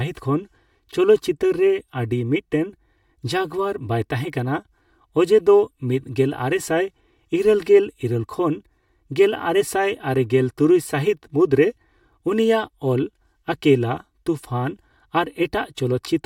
ᱥᱟᱹᱦᱤᱛ ᱠᱷᱚᱱ ᱪᱚᱞᱚᱛᱪᱤᱛᱟᱹᱨ ᱨᱮ ᱟᱹᱰᱤ ᱢᱤᱫᱴᱮᱱ ᱡᱟᱜᱣᱟᱨ ᱵᱟᱭ ᱛᱟᱦᱮᱸᱠᱟᱱᱟ, ᱚᱡᱮ ᱫᱚ ᱑ ᱜᱮᱞ ᱟᱨᱮᱥᱟᱭ ᱤᱨᱟᱹᱞᱜᱮᱞ ᱤᱨᱟᱹᱞ ᱠᱷᱚᱱ ᱜᱮᱞᱟᱨᱮᱥᱟᱭ ᱟᱨᱮᱜᱮᱞ ᱛᱩᱨᱩᱭ ᱥᱟᱹᱦᱤᱛ ᱢᱩᱫᱪᱽᱨᱮ ᱩᱱᱤᱭᱟᱜ ᱚᱞ ᱟᱠᱮᱞᱟ, ᱛᱩᱯᱷᱟᱱ ᱟᱨ ᱮᱴᱟᱜ ᱪᱚᱞᱚᱛᱪᱤᱛᱟᱹᱨ